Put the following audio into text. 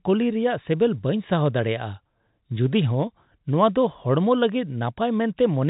ᱵᱨᱚᱠᱳᱞᱤ ᱨᱮᱭᱟᱜ ᱥᱮᱵᱮᱞ ᱵᱟᱹᱧ ᱥᱟᱦᱟᱣ ᱫᱟᱲᱮᱭᱟᱜᱼᱟ ᱡᱩᱫᱤᱦᱚᱸ ᱱᱚᱶᱟ ᱫᱚ ᱦᱚᱲᱢᱚ ᱞᱟᱹᱜᱤᱫ ᱱᱟᱯᱟᱭ ᱢᱮᱱᱛᱮ ᱢᱚᱱᱮ